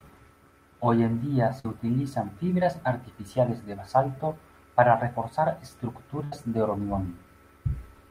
Hoy en día se utilizan fibras artificiales de basalto para reforzar estructuras de hormigón.